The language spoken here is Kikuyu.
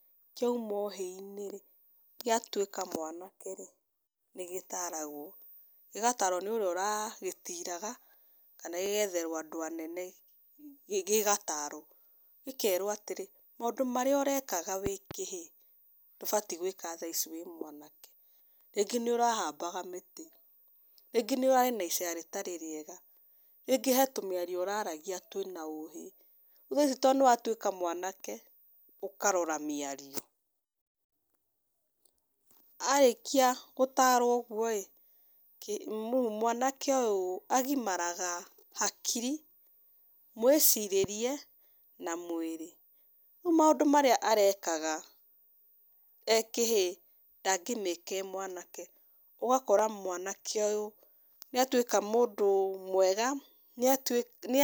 kĩaima ũhĩinĩrĩ, gĩatũĩka mwanakerĩ nĩ gĩtaragwo, gĩgatarwo nĩ ũrĩa ũragĩtiraga, kana gĩgetherwo andũ anene, gĩgatarwo, gĩkerwo atĩrĩ, mandũ marĩa ũrekaga wĩkĩhĩ, ndũbatiĩ gwĩka thaa ici wĩ mwanake, rĩngĩ nĩ ũrahabaga mĩtĩ, rĩngĩ nĩ ũrarĩ na icera rĩtarĩ rĩega, rĩngĩ hena tũmĩario ũraragia twĩna ũhĩ, rĩu thaa ici to nĩ watwĩka mwanake, ũkarora mĩario, arĩkia gũtarwo ũguoĩ, kĩ, mwanake ũyũ agimaraga, hakiri, mwĩcirĩrie, na mwĩrĩ, rĩu maũndũ marĩa arekaga ekĩhĩ, ndangĩmĩka e mwanake, ũgakora mwanake ũyũ, nĩ atwĩka mũndũ mwega, nĩ atwĩ, nĩ